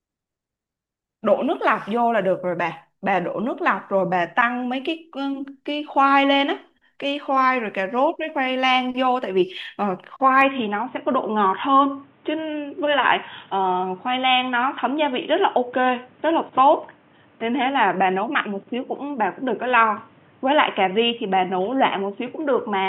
đổ nước lọc vô là được rồi bà bà đổ nước lọc rồi bà tăng mấy cái cái khoai lên á cái khoai rồi cà rốt với khoai lang vô tại vì ờ, khoai thì nó sẽ có độ ngọt hơn chứ với lại ờ, khoai lang nó thấm gia vị rất là ok rất là tốt nên thế là bà nấu mặn một xíu cũng bà cũng đừng có lo với lại cà ri thì bà nấu loãng một xíu cũng được mà